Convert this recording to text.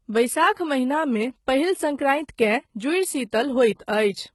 वैशाख महिनामे पहिल संक्रान्तिकेँ जूड़शीतल होइत अछि।